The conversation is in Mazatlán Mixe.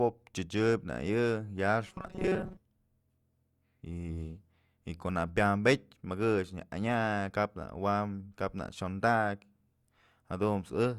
chëchëp nak yë yaxpë nak yë y ko'o nak pyabetyë mëkë a'ax nyë añay kap nak wa'am, kap nak xondakyë jadunt's ëjt's